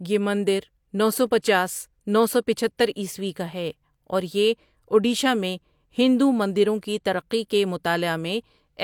یہ مندر نو سو پنچاس ۔ نو سو پچہتر عیسوی کا ہے اور یہ اوڈیشہ میں ہندو مندروں کی ترقی کے مطالعہ میں